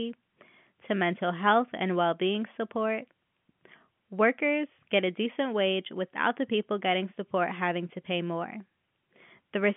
to mental health and well being support. Workers get a decent wage without the people getting support having to pay more. The